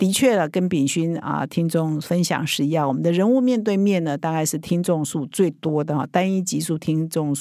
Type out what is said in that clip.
的确了，跟炳勋啊听众分享是一样，我们的人物面对面呢，大概是听众数最多的哈，单一集数听众